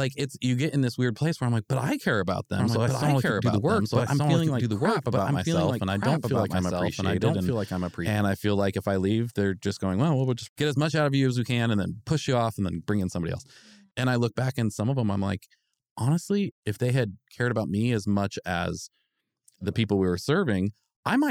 like it's you get in this weird place where I'm like, but I care about them, so I still want to do the work, but I'm feeling like crap about myself and I don't feel like I'm appreciated and and I feel like if I leave, they're just going, well, we'll just get as much out of you as we can and then push you off and then bring in somebody else. And I look back and some of them I'm like, honestly, if they had cared about me as much as the people we were serving, I might